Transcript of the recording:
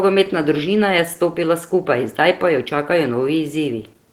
nogometna družina je stopila skupaj, zdaj pa jo čakajo novi izzivi.